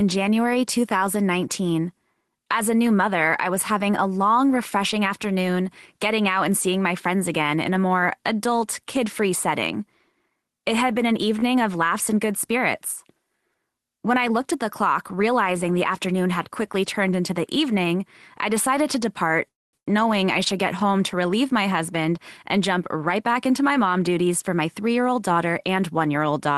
January 2019. As a new mother, I was having a long, refreshing afternoon, getting out and seeing my friends again in a more adult, kid free setting. It had been an evening of laughs and good spirits. When I looked at the clock, realizing the afternoon had quickly turned into the evening, I decided to depart, knowing I should get home to relieve my husband and jump right back into my mom duties for my three year old daughter and one year old